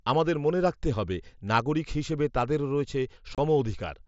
আমাদের মনে রাখতে হবে নাগরিক হিসেবে তাদেরও রয়েছে সমঅধিকার